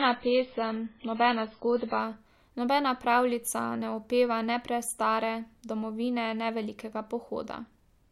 pesem, nobena zgodba, nobena pravljica ne opeva ne prastare domovine ne velikega pohoda.